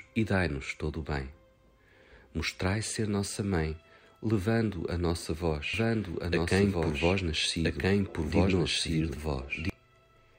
e dai-nos todo o bem. Mostrai ser nossa mãe, levando a nossa voz, a quem por vós nascido, dignou-se vir de vós.